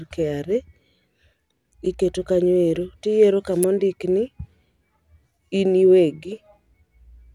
KRA, iketo kanyoero. Tiyiero kamo ndikni in iwegi,